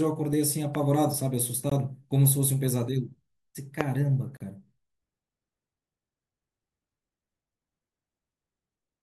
e eu acordei assim apavorado, sabe, assustado, como se fosse um pesadelo. Disse, Caramba, cara.